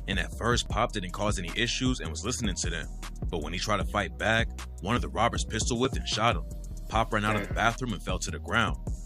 and at first Pop didn't cause any issues and was listening to them. But when he tried to fight back, one of the robbers pistol whipped and shot him. Pop ran out of the bathroom and fell to the ground,